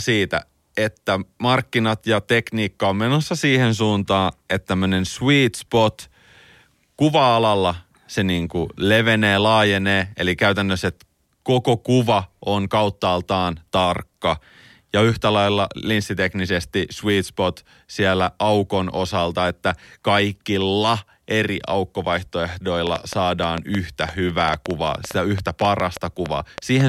siitä, että markkinat ja tekniikka on menossa siihen suuntaan, että tämmöinen sweet spot kuva-alalla se niin kuin levenee, laajenee, eli käytännössä, että koko kuva on kauttaaltaan tarkka – ja yhtä lailla linssiteknisesti sweet spot siellä aukon osalta, että kaikilla eri aukkovaihtoehdoilla saadaan yhtä hyvää kuvaa, sitä yhtä parasta kuvaa. Siihen